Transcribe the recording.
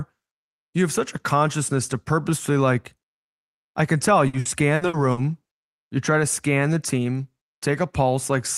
you have such a consciousness to purposely like. I can tell you scan the room, you try to scan the team, take a pulse, like